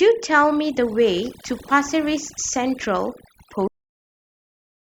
you tell me the way to Pasir Ris Central Post